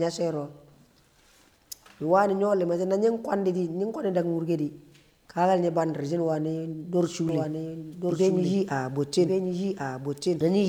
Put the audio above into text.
Nyashe̱ro̱ mi̱ wani̱ nyo̱ li̱ma she̱. Na nyi̱ nkwandi̱ dakṵm wu̱rke̱ di̱ kakal me̱ bandi̱r shi̱r wani̱ do̱r su̱lle̱ nyi̱ yi̱ a bṵcci̱n na nyi̱